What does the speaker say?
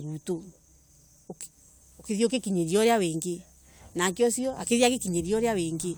ndeto ugikinyiria usio wingii akithie aginyiria uria wingii